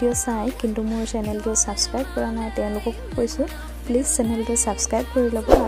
চায় কিন্তু মোৰ চেনেলটো ছাবস্ক্ৰাইব কৰা নাই তেওঁলোককো কৈছোঁ প্লিজ চেনেলটো ছাবস্ক্ৰাইব কৰি ল'ব